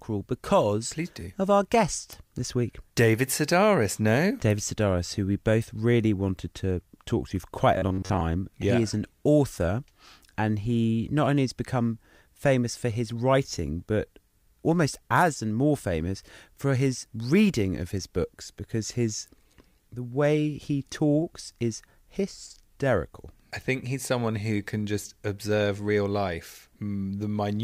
cockerel because Please do. of our guest this week. David Sedaris, no? David Sedaris, who we both really wanted to talk to for quite a long time. Yeah. He is an author and he not only has become famous for his writing, but almost as and more famous for his reading of his books because his the way he talks is hysterical. I think he's someone who can just observe real life, mm, the